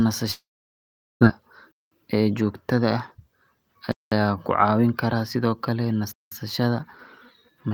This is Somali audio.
nasashada ee joogtada ah ayaa ku caawin kara sidoo kale nasashada,